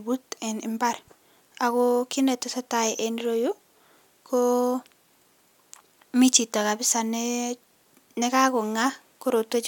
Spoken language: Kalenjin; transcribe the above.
en imbar ak ko kiit neteseta en ireyuu ko mii chito kabisaa nee kakong'aa korotwe